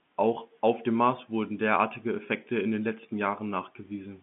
Auch auf dem Mars wurden derartige Effekte in den letzten Jahren nachgewiesen.